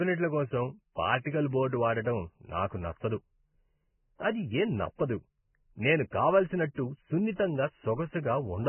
క్యాబినెట్ల కోసం particle board వాడడం నాకు నచ్చదు. అది ఏం నప్పదు, నేను కావలసిన్నట్టు సున్నితంగా, సొగసుగా ఉండదు.